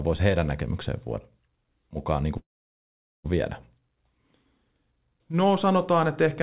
voisi heidän näkemykseen vuoden mukaan niin kuin viedä? No sanotaan, että ehkä